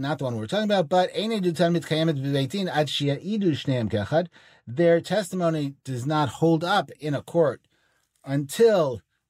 not the one we're talking about. But their testimony does not hold up in a court until